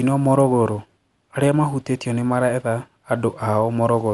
Morogoro: Aria mahutetio nimaraetha endwa ao Morogoro.